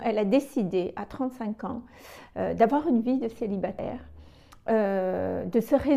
elle a décidé, à 35 ans, euh, d'avoir une vie de célibataire, euh, de se